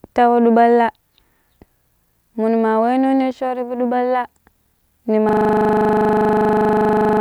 ta fudu ɓalla munu ma weno neccho ta fudu ɓalla, ni ma